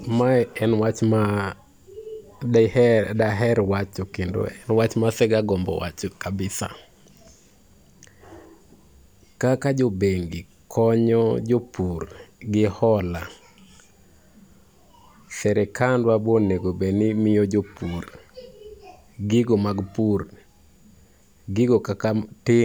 Mae en wach ma diher, daher wacho, kendo en wach ma asegagombo wacho kabisa. Kaka jobengi konyo jopur gi hola, serikandwa be onego bed ni miyo jopur gigo mag pur. Gigo kaka